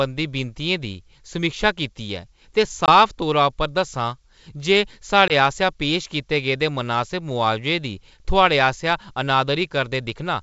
सरबंधी विनतियें दी समीक्षा कीती ऐ, ते साफ तौरा उप्पर दस्सां जे साढ़े आसेआ पेश कीते गेदे मनासब मुआवजे दी थुआढ़े आसेआ अनादरी करदे दिक्खना